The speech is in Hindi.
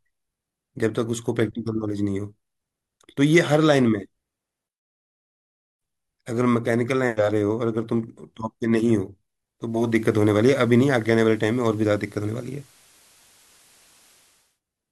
जब तक उसको प्रैक्टिकल नॉलेज नहीं हो तो ये हर लाइन में है। अगर मैकेनिकल लाइन जा रहे हो और अगर तुम टॉप पे नहीं हो तो बहुत दिक्कत होने वाली है अभी नहीं आगे आने वाले टाइम में और भी ज्यादा दिक्कत होने वाली है